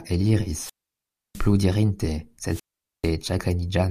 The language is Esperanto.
eliris, plu dirinte, ĉagreniĝanta.